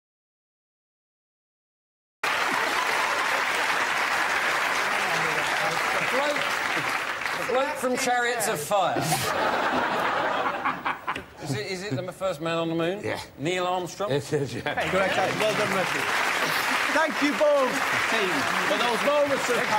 bloke from Chariots of Fire. is, it, is it the first man on the moon? Yeah. Neil Armstrong? It is, yeah. Hey, Correct Well done, Richard. Thank you both, team, for those moments of